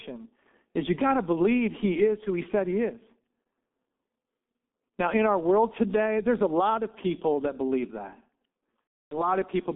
is you got to believe he is who he said he is. Now in our world today, there's a lot of people that believe that. lot of people